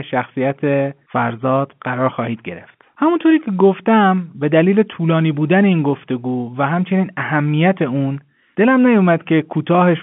شخصیت فرزاد قرار خواهید گرفت همونطوری که گفتم به دلیل طولانی بودن این گفتگو و همچنین اهمیت اون دلم نیومد که کوتاهش